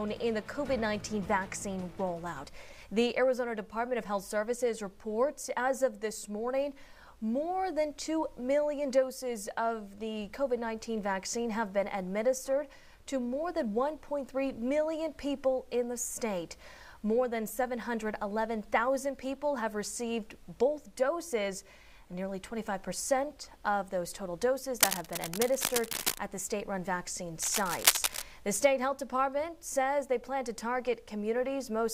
in the COVID-19 vaccine rollout. The Arizona Department of Health Services reports as of this morning, more than 2 million doses of the COVID-19 vaccine have been administered to more than 1.3 million people in the state. More than 711,000 people have received both doses nearly 25% of those total doses that have been administered at the state run vaccine sites. The state health department says they plan to target communities most